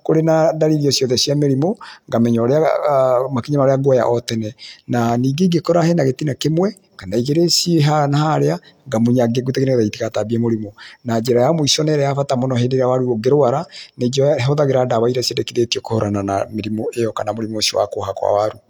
kũrĩ na ndariri o ciothe cia mũrimũ ngamenya makinya marĩa nguoya o tene, na ningĩ ingĩkora gitina kĩmwe kana igĩrĩ cĩe haha na harĩa ngamunya ngĩengũtie itigatambie mũrimũ. Ningĩ njĩra ya mũico na ĩrĩa ya bata mũno hĩndĩ ĩrĩa waru ũngĩrũara nĩ hũthagĩra ndawa iria ciendekithĩti kũhũrana na mũrimũ ĩyo kana ũcio wakwa wa waru.